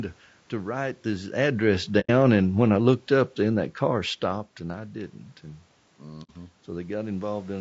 to, to write this address down. And when I looked up, then that car stopped and I didn't. And mm-hmm. so they got involved in